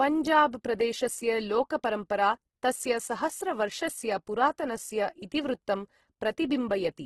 पञ्जाब प्रदेशस्य लोक परम्परा, तस्य सहस्रवर्षस्य पुरातनस्य इतिवृत्तं प्रतिबिम्बयति।